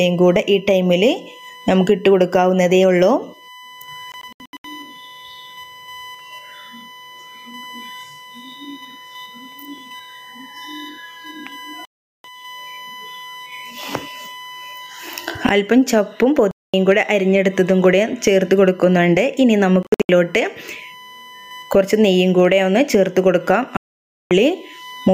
കൂടെ ഈ ടൈമിൽ നമുക്ക് ഇട്ട് കൊടുക്കാവുന്നതേ ഉള്ളൂ അല്പം ചപ്പും പുതിനയും കൂടെ അരിഞ്ഞെടുത്തതും കൂടെ ചേർത്ത് കൊടുക്കുന്നുണ്ട് ഇനി നമുക്കിതിലോട്ട് കുറച്ച് നെയ്യും കൂടെ ഒന്ന് ചേർത്ത് കൊടുക്കാം ഉള്ളി